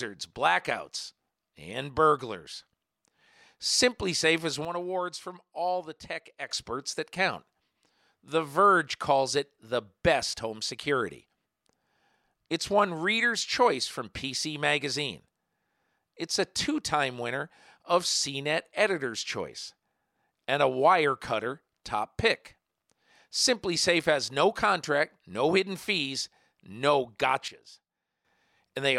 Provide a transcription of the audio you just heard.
blackouts, and burglars. SimpliSafe has won awards from all the tech experts that count. The Verge calls it the best home security. It's won Reader's Choice from PC Magazine. It's a two time winner of CNET Editor's Choice and a Wirecutter top pick. SimpliSafe has no contract, no hidden fees, no gotchas. And they